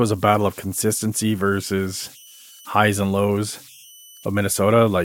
was a battle of consistency versus highs and lows of Minnesota. Like